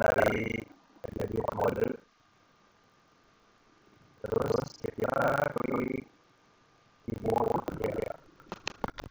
dari edit mode terus kita klik keyboard gear ya,